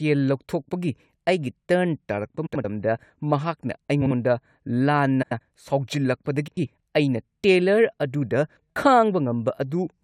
ꯂꯧꯊꯣꯛꯄꯒꯤ ꯑꯩꯒꯤ ꯇꯔꯟ ꯇꯥꯔꯛꯄ ꯃꯇꯝꯗ ꯃꯍꯥꯛꯅ ꯑꯩꯉꯣꯟꯗ ꯂꯥꯟꯅ ꯁꯥꯎꯖꯤꯜꯂꯛꯄꯗꯒꯤ ꯑꯩꯅ ꯇꯦꯜꯂꯔ ꯑꯗꯨꯗ ꯈꯥꯡꯕ ꯉꯝꯕ ꯑꯗꯨ